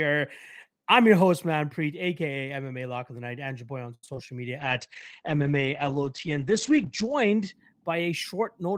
here. I'm your host, Man Preet, aka MMA Lock of the Night, Andrew boy on social media at MMA LOTN. this week, joined by a short